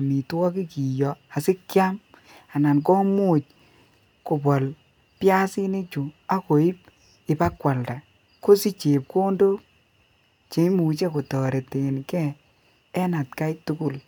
omitwokik kiyoe asikiam anan komuch kobol piasinik chuu ak koib ibo kwalda kosich chepkondok cheimuche kotoreten gee en atgai tukul